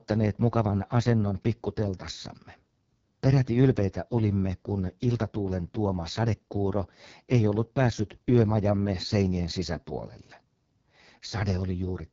ottaneet mukavan asennon pikkuteltassamme. Peräti ylpeitä olimme, kun iltatuulen tuoma sadekuuro ei ollut päässyt yömajamme seinien sisäpuolelle. Sade oli juuri